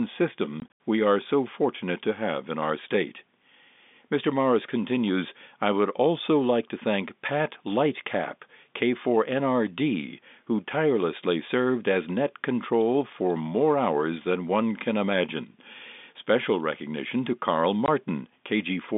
system we are so fortunate to have in our state. Mr. Morris continues I would also like to thank Pat Lightcap K4NRD, who tirelessly served as net control for more hours than one can imagine. Special recognition to Carl Martin,